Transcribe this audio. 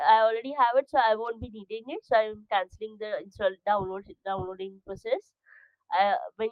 I already have it, so I won't be needing it. So I'm canceling the install download downloading process. I uh, when